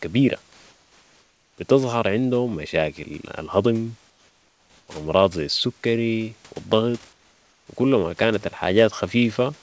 كبيرة بتظهر عندهم مشاكل الهضم و امراض زي السكري و الضغط و كلما كانت الحاجات خفيفة